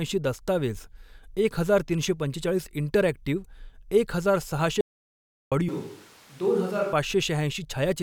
दस्तावेज, एक हजार तीनशे पंचेचाळीस इंटरॲक्टिव, एक हजार सहाशे ऑडिओ, दोन हजार पाचशे शहाऐंशी छायाचित्रे